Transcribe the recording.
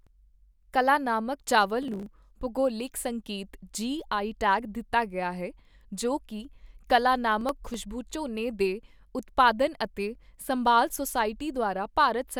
ਕਲਾਨਾਮਕ ਚਾਵਲ ਨੂੰ ਭੂਗੋਲਿਕ ਸੰਕੇਤ ਜੀ ਆਈ ਟੈਗ ਦਿੱਤਾ ਗਿਆ ਹੈ ਜੋ ਕਿ ਕਲਾਨਾਮਕ ਖੁਸ਼ਬੂ ਝੋਨੇ ਦੇ ਉਤਪਾਦਨ ਅਤੇ ਸੰਭਾਲ ਸੁਸਾਇਟੀ ਦੁਆਰਾ ਭਾਰਤ